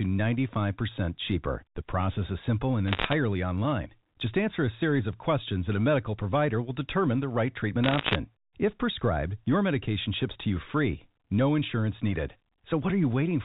95% cheaper. The process is simple and entirely online. Just answer a series of questions, and a medical provider will determine the right treatment option. If prescribed, your medication ships to you free, no insurance needed. So what are you waiting